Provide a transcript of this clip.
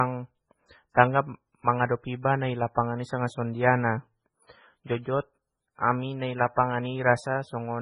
urang tanggap manghadopi ibana i lapangan sanga songondiana, jot jot ami na i lapangani i rasa songon